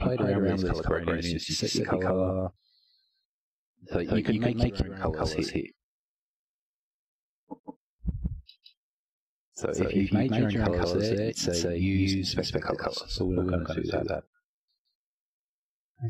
you played around with these color gradients, you can set your color. So you could make your own colors here. So if you made your own colors there, you'd say use inspector colors, but we're not going to do that.